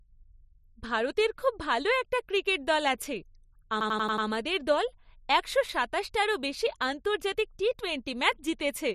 ভারতের খুব ভালো একটা ক্রিকেট দল আছে। আমাদের দল একশো সাতাশটারও বেশি আন্তর্জাতিক টি টোয়েন্টি ম্যাচ জিতেছে।